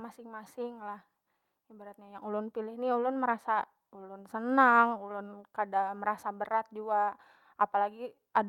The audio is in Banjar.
masing- masing lah ibarat nya yang ulun pilih ni ulun merasa ulun senang ulun kada merasa berat jua apalagi ada